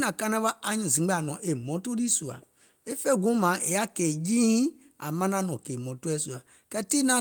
nàŋ kanaŋ wa anyuùŋ zimgbe nɔ̀ŋ e hmɔntu lii sùà, e fè guùŋ mȧȧŋ è yaȧ kèè jii nyiŋ ȧŋ manaŋ nɔ̀ŋ kèè hmɔ̀ntuɛ̀ sùà, kɛɛ tii naŋ